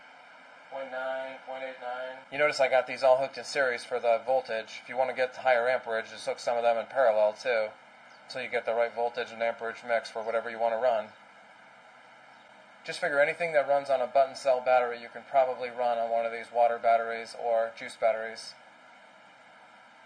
0.89. You notice I got these all hooked in series for the voltage. If you want to get higher amperage, just hook some of them in parallel too until you get the right voltage and amperage mix for whatever you want to run. Just figure anything that runs on a button cell battery you can probably run on one of these water batteries or juice batteries.